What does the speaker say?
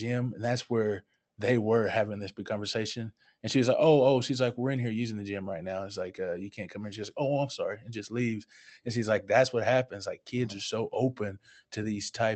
gym, and that's where they were having this big conversation. And she's like, "Oh, oh," she's like, "We're in here using the gym right now." It's like, uh, "You can't come in." She's like, "Oh, I'm sorry," and just leaves. And she's like, "That's what happens. Like kids are so open to these type